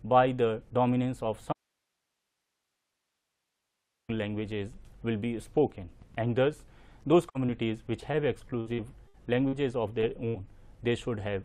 by the dominance of some languages will be spoken. And thus, those communities which have exclusive languages of their own, they should have